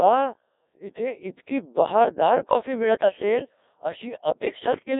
इथे इतकी बहारदार कॉफी मिळत असेल अशी अपेक्षाच केली